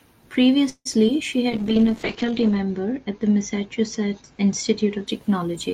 Previously she had been a faculty member at the Massachusetts Institute of Technology.